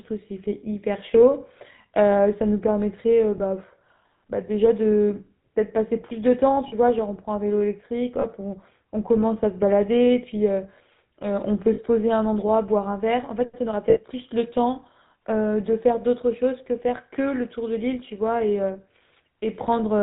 surtout s'il fait hyper chaud. Euh, ça nous permettrait euh, bah, pff, bah, déjà de peut-être passer plus de temps, tu vois, genre on prend un vélo électrique, hop, on, on commence à se balader, puis euh, euh, on peut se poser à un endroit, boire un verre. En fait, on aura peut-être plus le temps euh, de faire d'autres choses que faire que le tour de l'île, tu vois, et, euh, et prendre,